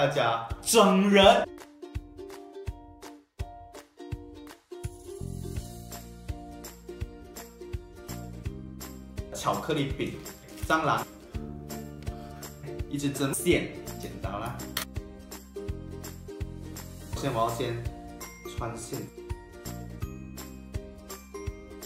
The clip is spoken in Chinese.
家整人。巧克力饼，蟑螂，一支针线，剪刀啦。现在我要先穿线。